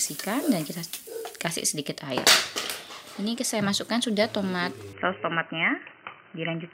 dibersihkan dan kita kasih sedikit air ini saya masukkan sudah tomat saus tomatnya dilanjutkan